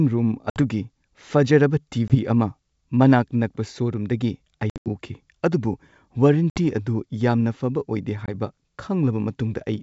Room ꯑꯗꯨꯒꯤ ꯐꯖꯔꯕ T. V. ꯑꯃ ꯃꯅꯥꯛ ꯅꯛꯄ ꯁꯣꯔꯨꯝꯗꯒꯤ ꯑꯩꯅ ꯎꯈꯤ ꯑꯗꯨꯕꯨ ꯋꯥꯔꯦꯟꯇꯤ ꯑꯗꯨ ꯌꯥꯝꯅ ꯐꯕ ꯑꯣꯏꯗꯦ ꯍꯥꯏꯕ ꯈꯪꯂꯕ ꯃꯇꯨꯡꯗ ꯑꯩ